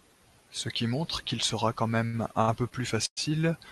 Ce qui montre qu’il sera quand même un peu plus facile